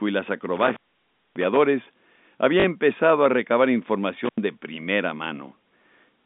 y las acrobacias gladiadores, había empezado a recabar información de primera mano.